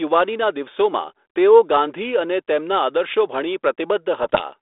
યુવાનીના દિવસોમાં, તેઓ ગાંધી અને તેમના આદર્શો ભણી પ્રતિબદ્ધ હતા.